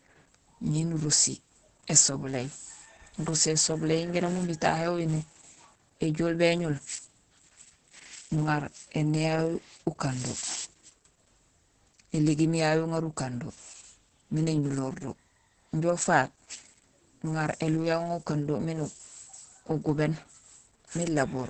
ñé nurosi ésoboléhi. Nurisi ésobuléhi jaraam umiir tahé uyu néjool béñul, nuŋaar indé yayu ukando, élégiim yayu ukando miin éñuloor do, injo ufaak nuŋaar élihu yayu uŋaar ukando miin ugubéén miin laboor